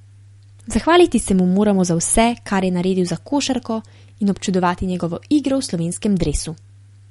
Zahvaliti se mu moramo za vse, kar je naredil za košarko in občudovati njegovo igro v slovenskem dresu.